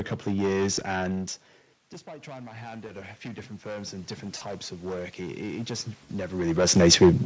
a couple of years and despite trying my hand at a few different firms and different types of work, it, it just never really resonated with,